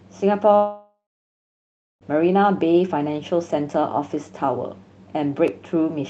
Singapore Marina Bay Financial Centre Office Tower and Breakthrough